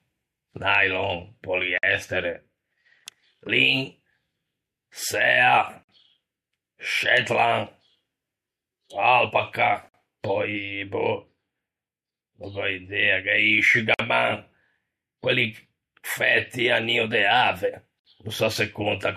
nylon, polyestere, lin, sæa, shetland, alpaca, pöi boh, no gh'ò idea, gh'ea i sciugaman quelli fæti à nio de ave, no sò se conta